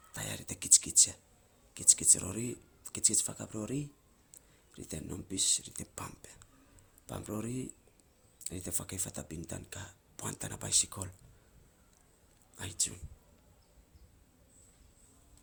tayaa ari te kitskits ya. Kits rori, kitskits fakap rori, ri te nom pis ri te pam ya, pamp rori, fakei fatabin pis ya tan na baisikol, ai tsun.